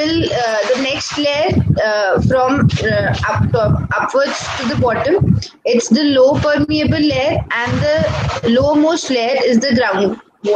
will uh, the next layer uh, from uh, up top, upwards to the bottom it's the low permeable layer and the lowermost layer is the ground